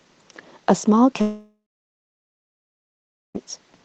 a smile can spirit